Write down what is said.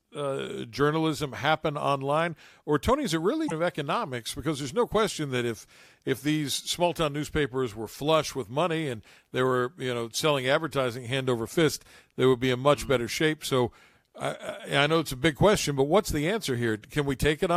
uh, journalism happen online? Or Tony, is it really of economics? Because there's no question that if if these small town newspapers were flush with money and they were you know selling advertising hand over fist, they would be in much mm-hmm. better shape. So I, I, know it's a big question, but what's the answer here? Can we take it